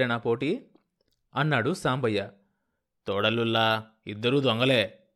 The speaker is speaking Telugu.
నా పోటీ అన్నాడు సాంబయ్య తోడల్లుల్లా ఇద్దరూ దొంగలే